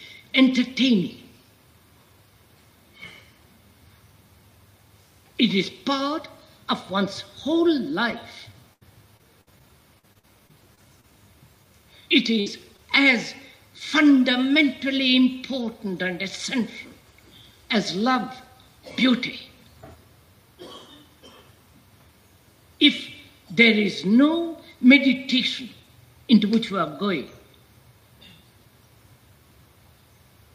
entertaining. It is part of one's whole life. It is as fundamentally important and essential as love, beauty. If there is no meditation into which you are going,